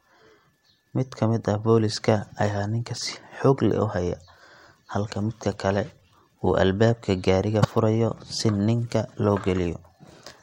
Mid ka mid ah booliiska ayaa ninka si xoog leh u haya, halka mid kale uu albaabka gaariga furayo si ninka loo geliyo.